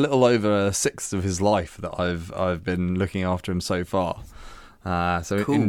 little over a sixth of his life that I've I've been looking after him so far. Uh, so cool. in,